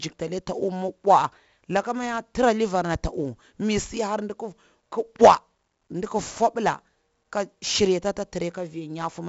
jiktali ata uwu mi ki bwa, laka ma ya tira livarini a ta uwu, mi si ki bwa diki fobila, ki shiryata ata trry ka vi a nyafu